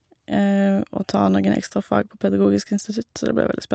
Og ta noen ekstra fag på pedagogisk institutt, så det blir veldig